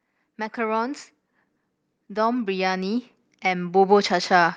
macarons Dum Briyani and Bubur Cha Cha